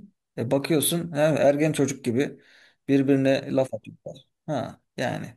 E bakıyorsun he, ergen çocuk gibi birbirine laf atıyorlar. Ha yani